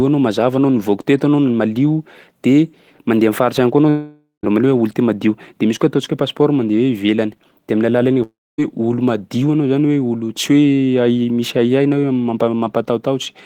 anao, mazava anao, nivoaky teto anao malio. De mandeha am'faritsy agny koa anao malio hoe olo ty madio. De misy koa ataontsika hoe pasipaoro mandeha ivelany, de amin'ny alalan'iny zany hoe olo madio anao zany hoe olo tsy hoe ahia misy ahiahy na hoe mampa- mampatahotahotsy.